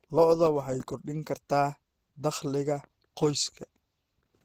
Lo'da lo'da waxay kordhin kartaa dakhliga qoyska.